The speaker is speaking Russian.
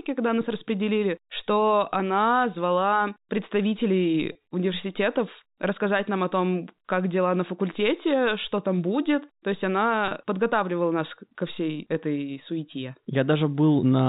когда нас распределили, что она звала представителей университетов рассказать нам о том, как дела на факультете, что там будет. То есть она подготавливала нас ко всей этой суете. Я даже был на